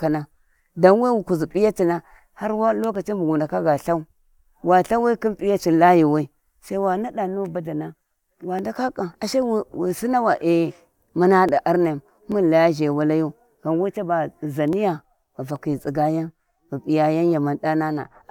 kana dan wu kuzi p`iyatna her wa lokaci bu wu ndaka ga lthau, wa lthivi khin p`iyati layuwi, sai wa nada nu badana wa ndaka ƙam ashe wi sinawa e muna da arnai muu ghi laya zhewaleyu ghanwe caba ghi zaniyo ghi fakhi ghi tsigayan ghi p`iyayau yamau da nana